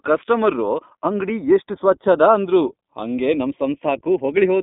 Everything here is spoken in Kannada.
ಕಸ್ಟಮರ್ರು ಅಂಗ್ಡಿ ಎಷ್ಟ್ ಸ್ವಚ್ಛದ ಅಂದ್ರು, ಹಂಗೆ ನಮ್ ಸಂಸ್ಥಾಕ್ಕೂ ಹೊಗಳಿಹೋದ್ರು.